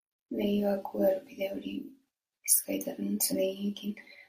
Leioako errepide hori bizkaitarren zergekin